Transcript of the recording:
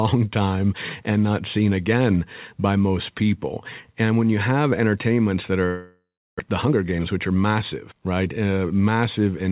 long time and not seen again by most people. And when you have entertainments that are the Hunger Games, which are massive, right? Uh, massive in